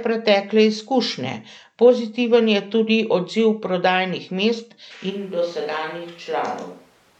pretekle izkušnje, pozitiven je tudi odziv prodajnih mest in dosedanjih članov.